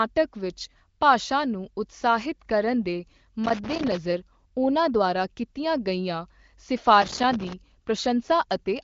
ਕਰਨਾਟਕ ਵਿੱਚ ਭਾਸ਼ਾ ਨੂੰ ਉਤਸ਼ਾਹਿਤ ਕਰਨ ਦੇ ਮੱਦੇਨਜ਼ਰ ਉਹਨਾਂ ਦੁਆਰਾ ਕੀਤੀਆਂ ਗਈਆਂ ਸਿਫਾਰਸ਼ਾਂ ਦੀ ਪ੍ਰਸ਼ੰਸਾ ਅਤੇ